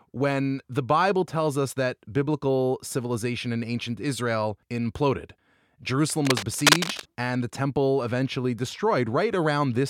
when the Bible tells us that biblical civilization in ancient Israel imploded. Jerusalem was besieged and the temple eventually destroyed right around this